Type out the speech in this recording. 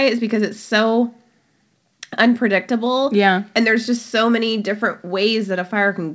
it is because it's so unpredictable. Yeah. And there's just so many different ways that a fire can